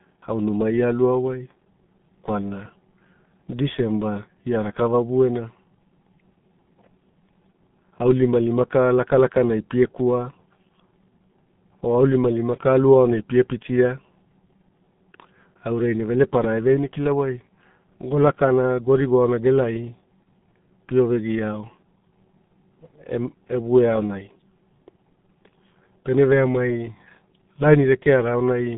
Au numai aluao wai kwalan December ia rakava vuena, aonilimalima lakalakanai pia kua, o aonilimalima pa alu aonai pie pitia aurai ne velepara eveaina e kilawai. golakana gorigona gelai pio vegia ao evue aonai pene veamai laini rekeana aonai